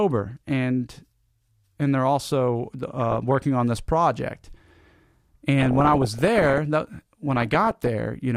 sober. And and they're also uh, working on this project. And when I was there, that, when I got there, you